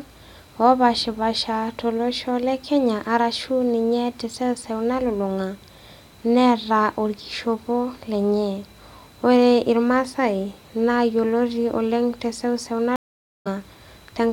opashipasha te losho le Kenya arashu ninye te seuseu nalulunga, neeta olkishopo lente. Ore ilmaasai naa yeloti oleng te seuseu nalulunga